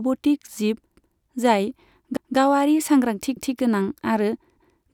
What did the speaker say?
रब'टिक जिब जाय गावारि सांग्रांथिगोनां आरो